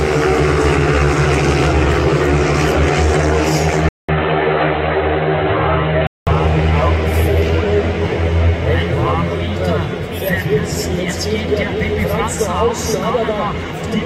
Jetzt geht der Pepe Franz nach aber die